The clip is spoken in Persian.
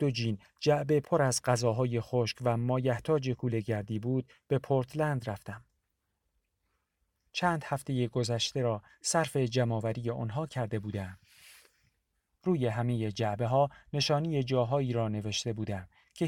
دو جین جعبه پر از غذاهای خشک و مایحتاج کوله گردی بود به پورتلند رفتم. چند هفته گذشته را صرف جمعوری آنها کرده بودم. روی همه جعبه ها نشانی جاهایی را نوشته بودم که